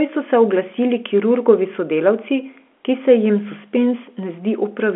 so se oglasili kirurgovi sodelavci, ki se jim suspenz ne zdi